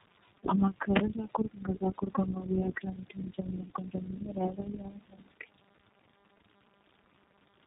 Amakaro azakorwa ngo azakorwa mu mabuye ya granite mu gihe ayo Abanyarwanda bamenyereye aba yabumbwe